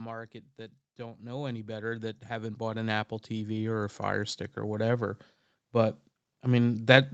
market that don't know any better that haven't bought an Apple TV or a Fire Stick or whatever. But I mean that